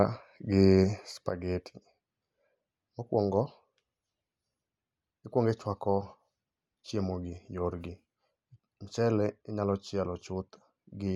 gi spageti. Mokuongo, ikuongo ichuako chiemogi yorgi. Mchele inyalo chielo chuth gi